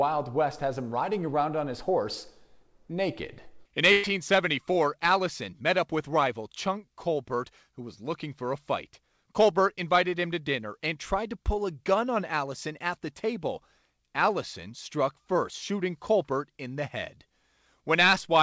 Wild West has him riding around on his horse naked. In 1874, Allison met up with rival Chunk Colbert, who was looking for a fight. Colbert invited him to dinner and tried to pull a gun on Allison at the table. Allison struck first, shooting Colbert in the head. When asked why